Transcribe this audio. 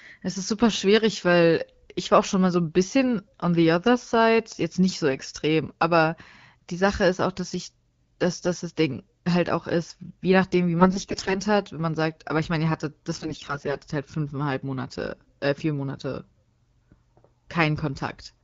Es ist super schwierig, weil ich war auch schon mal so ein bisschen on the other side, jetzt nicht so extrem, aber die Sache ist auch, dass ich, dass, dass das Ding halt auch ist, je nachdem, wie man sich getrennt hat, wenn man sagt, aber ich meine, ihr hattet, das finde ich krass, ihr hattet halt fünfeinhalb Monate, äh, vier Monate keinen Kontakt